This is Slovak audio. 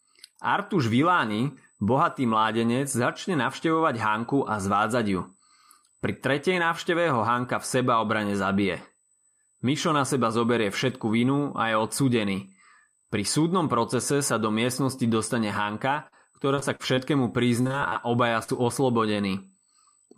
Artuš Viláni, bohatý mládenec, začne navštevovať Hanku a zvádzať ju. Pri tretej návšteve ho Hanka v seba obrane zabije. Mišo na seba zoberie všetku vinu a je odsúdený. Pri súdnom procese sa do miestnosti dostane Hanka, ktorá sa k všetkému prizná a obaja sú oslobodení.